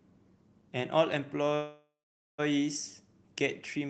and all employees get three